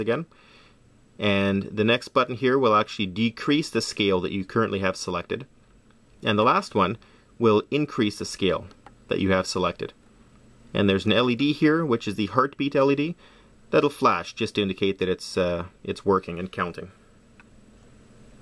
again. And the next button here will actually decrease the scale that you currently have selected. And the last one will increase the scale that you have selected. And there's an LED here, which is the heartbeat LED. That'll flash just to indicate that it's, uh, it's working and counting.